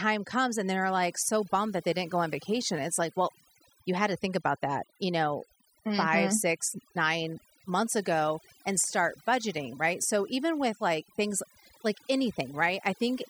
time comes and they're like so bummed that they didn't go on vacation. It's like, well, you had to think about that, you know, mm-hmm. five, six, nine months ago and start budgeting, right? So even with like things like anything, right? I think